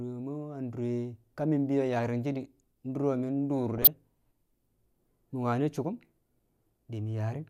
dure me̱ o̱ adṵre mi̱ ka bi̱yo̱ fii yaaring shi̱ di̱, nduro mi̱ dṵrṵl de̱ mi̱ wani sṵṵkṵm di̱ mi̱ yaari̱ng